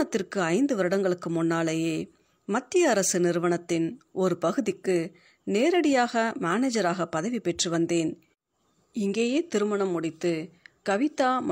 திருமணத்திற்கு ஐந்து வருடங்களுக்கு முன்னாலேயே மத்திய அரசு நிறுவனத்தின் ஒரு பகுதிக்கு நேரடியாக மேனேஜராக பதவி பெற்று வந்தேன் இங்கேயே திருமணம் முடித்து கவிதா